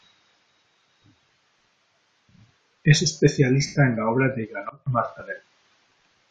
Es especialista en la obra de Joanot Martorell.